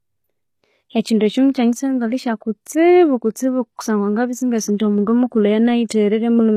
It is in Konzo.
ekyindu ekyo mukyanyisangalhisya kutsibu kutsibu kusangwa ngabya isingasi indi omundu mukulhu eyanayitheghererye omulhume